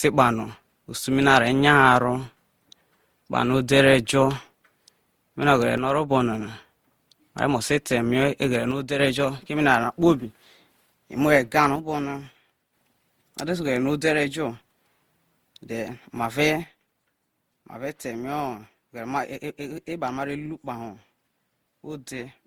ta ekpano usu mi na ro nya ha ro, ekpa no ode re jo, keme no oghere no oro obo nana mare mase ta eme oghere no ode re jo keme eware na muo e̱ga no obo no, ma te to oghere no̱ ode̱ re̱ jo̱ no tehen ma re ta ema o̱ ekpano ma re lu kpa no ode̱.